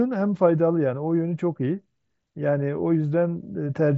hem faydalı yani o yönü çok iyi. Yani o yüzden e, tercih